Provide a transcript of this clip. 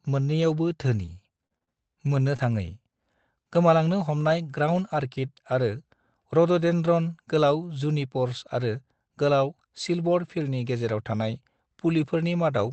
मोननैयावबो धोनि, मोननोथाङै, गोमालांनो हमनाय ग्राउंड ऑर्किड आरो रोडोडेंड्रोन गोलाव जुनिपर्स आरो गोलाव सिल्वर फ़िरनि गेजेराव थानाय फुलिफोरनि मादाव